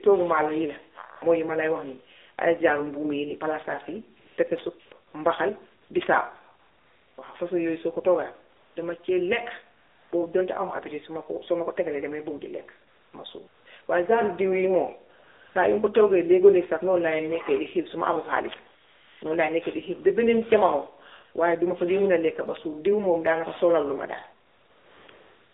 toggu maalaw yi la, mooy yi ma lay wax nii, ay genre mbuum yii palaasaas yi, pepesu, mbaxal, bisaab. Waaw façon yooyu soo ko toggaan dama ciy lekk bo, donte aw ma appétit su ma ko soo ma ko tegalee damay bugg di lekk, ma suur. Waaw waaye genre u diw yii moom, saa yñ ko toggee be guddi noon laay nekka di hiiw su ma amul haalis. Noon laay nekka di hiiw ba beneen jamano waaye duma fa dee man a lekka ba suur. Diw woom daanaka sonaluma.